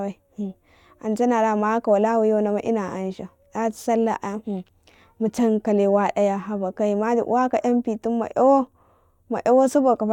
bai ance nala mayaka walawiyon no ma ina anshau daci sallah ayan muchanka kale wadaya haba kai ma waka mp tumu ma yawan, ma ''ya wau saboka